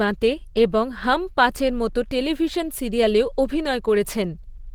বাঁতে এবং হাম পাঁচ এর মতো টেলিভিশন সিরিয়ালেও অভিনয় করেছেন।